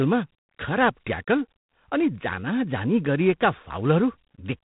खेलमा खराब ट्याकल अनि जानाजानी गरिएका फाउलहरू